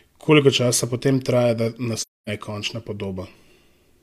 Koliko časa potem traja, da nastane končna podoba?